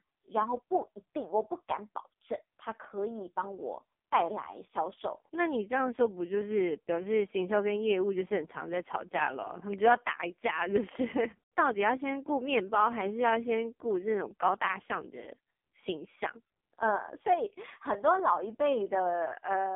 然后不一定，我不敢保证他可以帮我。带来销售，那你这样说不就是表示行销跟业务就是很常在吵架咯？他们就要打一架，就是 到底要先顾面包还是要先顾这种高大上的形象？嗯，所以很多老一辈的呃